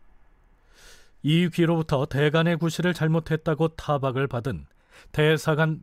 이 귀로부터 대간의 구실을 잘못했다고 타박을 받은 대사관